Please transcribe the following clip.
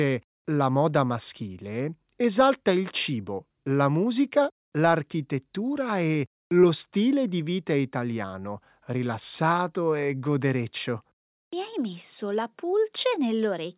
la moda maschile, esalta il cibo, la musica, l'architettura e lo stile di vita italiano, rilassato e godereccio. Mi hai messo la pulce nell'orecchio.